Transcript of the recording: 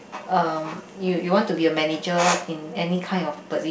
uh you you want to be a manager in any kind of